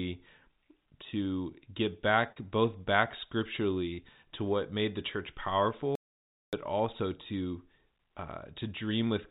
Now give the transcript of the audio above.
to get back both back scripturally to what made the church powerful, but also to uh, to dream with